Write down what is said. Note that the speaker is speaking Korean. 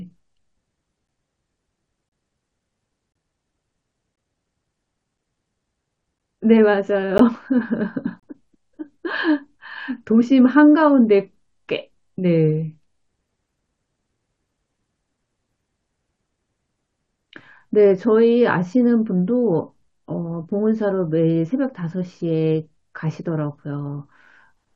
네, 맞아요. 도심 한가운데 꽤, 네. 네, 저희 아시는 분도 어, 봉은사로 매일 새벽 5시에 가시더라고요.